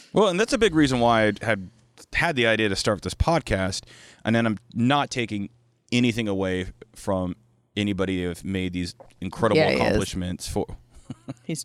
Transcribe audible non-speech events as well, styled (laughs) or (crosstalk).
well and that's a big reason why i had had the idea to start this podcast and then I'm not taking anything away from anybody who have made these incredible yeah, accomplishments for. (laughs) He's